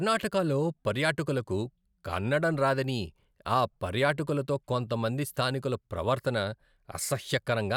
కర్ణాటకలో పర్యాటకులకు కన్నడం రాదని ఆ పర్యాటకులతో కొంతమంది స్థానికుల ప్రవర్తన అసహ్యకరంగా